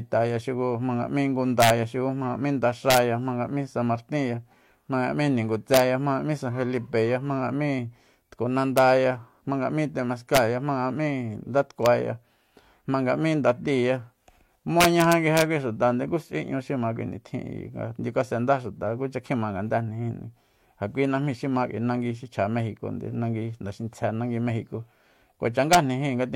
xuku jmanga m'í ngundaya xuku jmanga m'í ndaxaya jmanga m'í sa martinya jmanga m'í nigutseya jmanga m'í sa felipeya jmanga m'í tku nandaya jmanga temaskáaya jmanga m'í ndatkuaya jmanga m'í ndatiya mañaja nguije kui xutande ku s'ui nñu xi ma kui nitjin nga ndiukasendá xuta kucha kjima ngandéjnijin ja kui najmi xi ma k'ui nangui xi chja mejiconde nagui naxintsje nangui mejico kuacha ngajnijin nga